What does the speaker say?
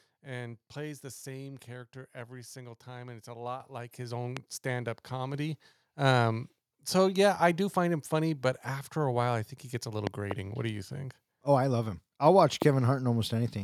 and plays the same character every single time, and it's a lot like his own stand-up comedy. Um, so yeah, I do find him funny, but after a while, I think he gets a little grating. What do you think? Oh, I love him. I'll watch Kevin Hart in almost anything.